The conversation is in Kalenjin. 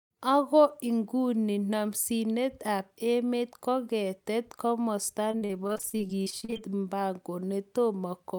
Oko iguni namsinet ap emet koketet komosta nepo sigisiet pango netoma